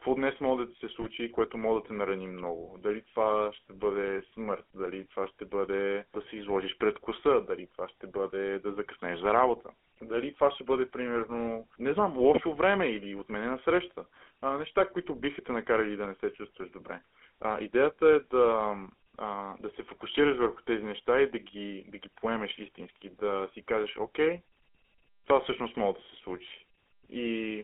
днес може да ти се случи, което може да те нарани много? Дали това ще бъде смърт? Дали това ще бъде да се изложиш пред коса? Дали това ще бъде да закъснеш за работа? Дали това ще бъде, примерно, не знам, лошо време или отменена среща. А, неща, които биха те накарали да не се чувстваш добре. А, идеята е да а, да се фокусираш върху тези неща и да ги, да ги поемеш истински, да си кажеш, окей, това всъщност може да се случи. И